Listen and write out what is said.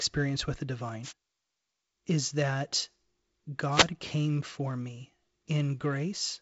experience with the divine is that God came for me in grace